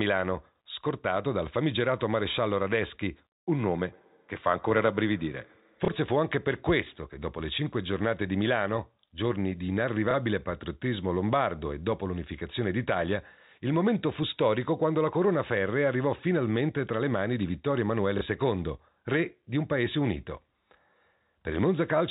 Milano scortato dal famigerato maresciallo Radeschi, un nome che fa ancora rabbrividire. Forse fu anche per questo che dopo le cinque giornate di Milano, giorni di inarrivabile patriottismo lombardo e dopo l'unificazione d'Italia, il momento fu storico quando la corona ferrea arrivò finalmente tra le mani di Vittorio Emanuele II, re di un paese unito. Per il Monza Calcio